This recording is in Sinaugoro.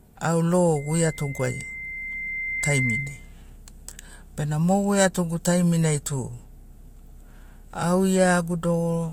au logo guiato guai taiminai bena mo guiatogu taiminai tu au iagu dogoro